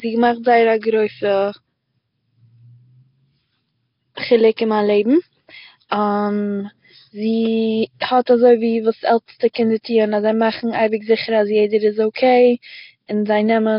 זי האט געמאכט זייער א גרויסע חילוק אין מיין לעבן, זי האט אזויווי וואס עלטסטע קינדער טוהען: אז זיי מאכן אייביג זיכער אז יעדער איז אקעי און זיי נעמען